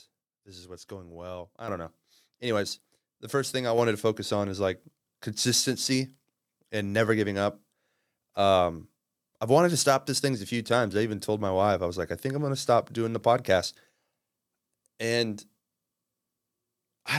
this is what's going well i don't know anyways the first thing i wanted to focus on is like consistency and never giving up um, i've wanted to stop this things a few times i even told my wife i was like i think i'm going to stop doing the podcast and i